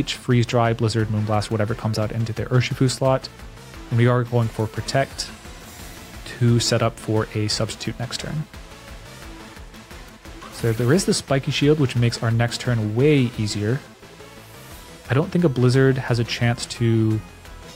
Freeze Dry, Blizzard, Moonblast, whatever comes out into the Urshifu slot. And we are going for Protect, to set up for a substitute next turn. So there is the spiky shield, which makes our next turn way easier. I don't think a blizzard has a chance to